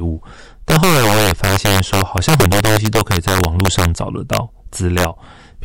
物。但后来我也发现说，好像很多东西都可以在网络上找得到资料。